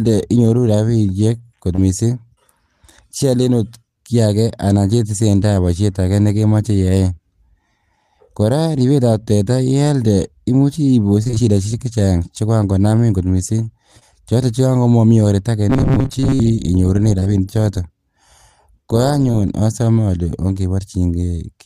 inyoru rabishek kot mising, sialen oot kii akee anan chetesenda boishet akee nekemoche iyaen, kora ribetab tetaa yealde imuche ibosen shidaishek chechang chekoran konamin kot mising choton che yoon komomii oreet akee nemuchi inyorunen rabinichoton, ko anyun osome olee ong'eborching'e